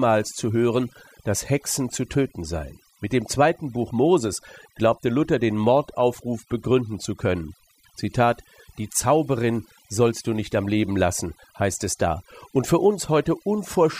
mehrmals zu hören, dass Hexen zu töten seien. Mit dem zweiten Buch Moses glaubte Luther den Mordaufruf begründen zu können. Zitat, die Zauberin sollst du nicht am Leben lassen, heißt es da. Und für uns heute unvorstellbar